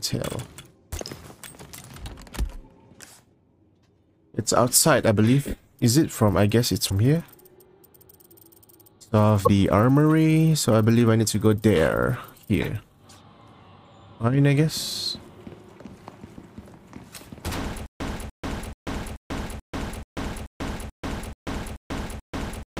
until. tell. It's outside, I believe. Is it from, I guess it's from here. So I've the armory, so I believe I need to go there, here. Mine, I guess.